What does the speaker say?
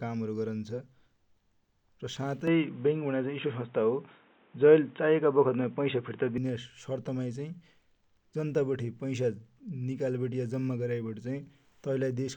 काम हरु गरन्छ र साथै बैन्क भनेको इसो सस्था हो जैले चाहेका बखत माइ पैसा फिर्ता दिने सर्त माइ चाइ जनता बठे पैसा निकाल वा जम्मा गराइबटि तै लाइ देस